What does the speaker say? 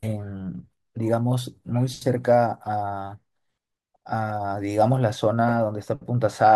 en, digamos, muy cerca a, a, digamos, la zona donde está Punta Sal